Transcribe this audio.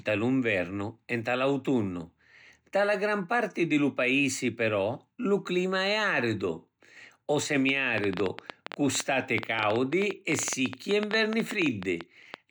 nta lu nvernu e nta l’autunnu. Nta la gran parti di lu Paisi però lu clima è aridu o semiaridu, cu stati caudi e sicchi e nverni friddi.